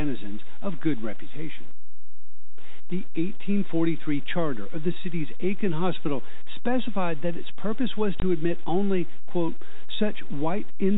denizens of good reputation. The 1843 charter of the city's Aiken Hospital specified that its purpose was to admit only, quote, such white